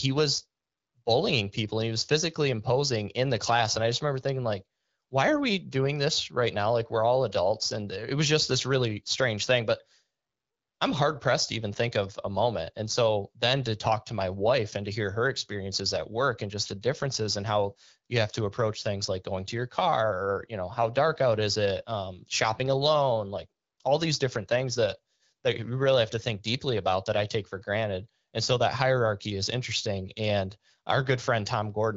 he was bullying people and he was physically imposing in the class. And I just remember thinking, like, why are we doing this right now? Like, we're all adults. And it was just this really strange thing. But I'm hard pressed to even think of a moment. And so then to talk to my wife and to hear her experiences at work and just the differences and how you have to approach things like going to your car or, you know, how dark out is it? Um, shopping alone, like all these different things that, that you really have to think deeply about that I take for granted. And so that hierarchy is interesting. And our good friend Tom Gordon,